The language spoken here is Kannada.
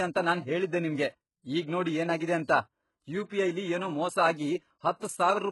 ಅಂತ ನಾನ್ ಹೇಳಿದ್ದೆ ನಿಮ್ಗೆ. ಈಗ್ನೋಡಿ ಏನಾಗಿದೆ ಅಂತ! ಯುಪಿಐ ಲಿ ಏನೋ ಮೋಸ ಆಗಿ ಹತ್ತ್ ಸಾವಿರ್